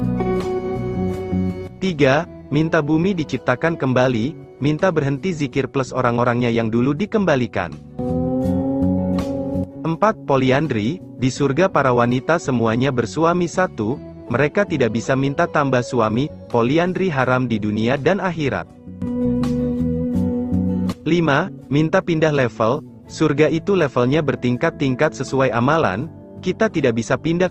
3. Minta bumi diciptakan kembali, minta berhenti zikir plus orang-orangnya yang dulu dikembalikan. Keempat, poliandri, di surga para wanita semuanya bersuami satu, mereka tidak bisa minta tambah suami, poliandri haram di dunia dan akhirat. 5. Minta pindah level, surga itu levelnya bertingkat-tingkat sesuai amalan, kita tidak bisa pindah